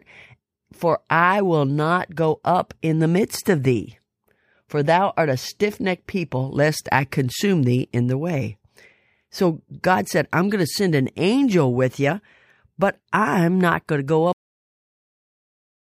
For I will not go up in the midst of thee for thou art a stiff necked people, lest I consume thee in the way. So God said, I'm going to send an angel with you, but I'm not going to go up thought,